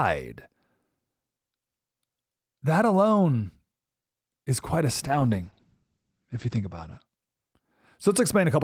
That alone is quite astounding if you think about it. So let's explain a couple